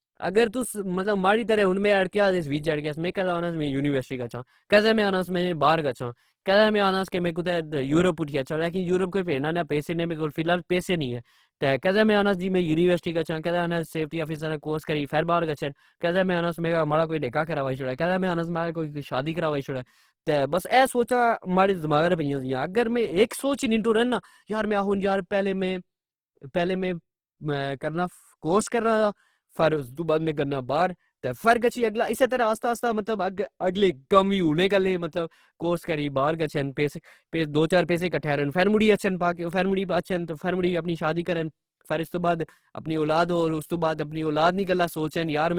اگر تس ماڑی طرع ہن میں اڑکیا وا سیس میں آکھنا سا کہ میں یونیورسٹی گچھا کدہ میں آکھنا کہ میں بار گچھا کدہ میں آکھنا کہ یورپ گچھا یورپ پیجنے آلے پیجی شوڑنے لیکن فلخال پیسے نی اے کدہ میں آکھنا کہ میں یونیورسٹی گچھا کدہ آکھنا سیفٹی آفیسر نا کورس کری فر بار گچھا کدہ میں آکھنا ماڑا کوئی نکاخ کرا چھوڑہ کدہ میں آکھنا ماڑی کوئی شادی کرائی چھوڑہ تہ بس اہ سوچا ماڑے داغہ وچ پئیا ویا اگر میں سوچ کنی ٹرا نا یار میں ہن یار پہلے میں <>کرناکورس کرنا فر استو بعد میں کرنا بار تہ فر گچھی اگلہ اسہ طرع آستہ آستہ اگلے کم وی ہونے گلنے مطلب کورس کری بار گچھن دو چار پیسے کٹھے آ رین فر مڑی اچھن فر مڑی اچھن تہ اپنی شادی کرن فر استو بعد اپنی اولاد ہو استو بعد اپنی اولاد نی گلاں سوچن یار